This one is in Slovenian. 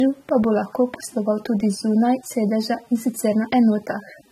pa bo lahko posloval tudi zunaj sedeža, in sicer na enotah.